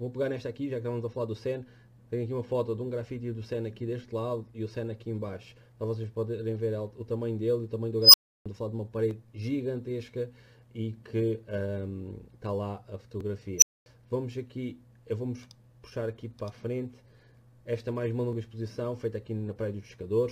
vou pegar nesta aqui, já que estamos a falar do Sen. Tenho aqui uma foto de um grafite do Sen aqui deste lado e o Sen aqui embaixo. Para vocês poderem ver o tamanho dele e o tamanho do Estamos a falar de uma parede gigantesca e que um, está lá a fotografia. Vamos aqui, eu vamos puxar aqui para a frente. Esta é mais uma longa exposição, feita aqui na Praia dos Pescadores.